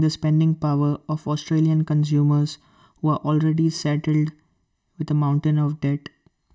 the spending power of Australian consumers who are already saddled with A mountain of debt